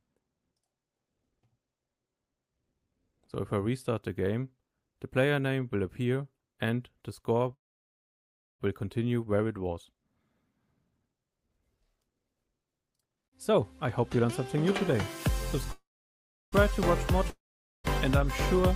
So if I restart the game, the player name will appear and the score will continue where it was. So, I hope you learned something new today. Subscribe to watch more and I'm sure